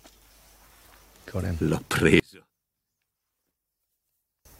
L'ho preso.